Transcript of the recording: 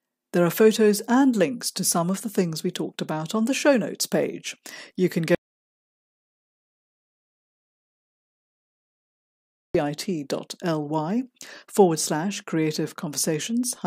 There are photos and links to some of the things we talked about on the show notes page. You can go bit.ly, forward slash creative conversations